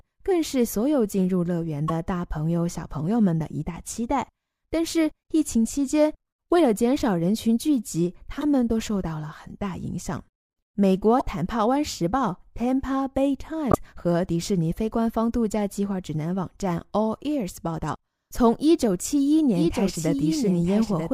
更是所有进入乐园的大朋友小朋友们的一大期待。但是疫情期间，为了减少人群聚集，他们都受到了很大影响。美国坦帕湾时报 （Tampa Bay Times） 和迪士尼非官方度假计划指南网站 （All Ears） 报道，从1971年开始的迪士尼烟火汇